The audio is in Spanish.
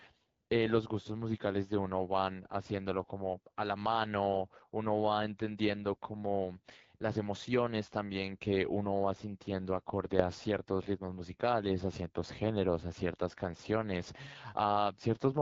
eh, los gustos musicales de uno van haciéndolo como a la mano, uno va entendiendo como las emociones también que uno va sintiendo acorde a ciertos ritmos musicales, a ciertos géneros, a ciertas canciones, a ciertos